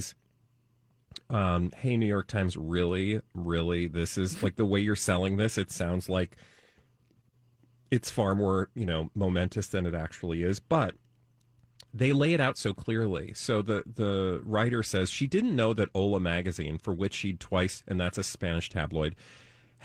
Um, hey, New York Times, really, really, this is like the way you're selling this. It sounds like it's far more you know momentous than it actually is, but they lay it out so clearly. So the the writer says she didn't know that Hola magazine, for which she'd twice, and that's a Spanish tabloid